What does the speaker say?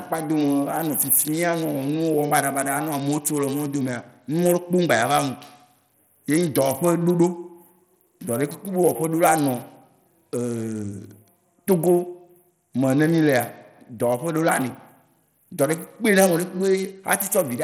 kpa dome, anɔ fi fim, anɔ nuwo wɔm baɖa baɖa. anɔ amewo tso le mɔ domea, numawó ɖekpe mgba ya va eme oo. Ye nyi dɔwɔƒe ɖoɖo. Dɔ ɖe kpekpe be wɔƒe ɖo la nɔ Togo me yine mí lea. Dɔwɔƒe ɖo la nɛ. Dɔ ɖekpekpe yine ame ɖe kpekpe atsɔ vi ɖe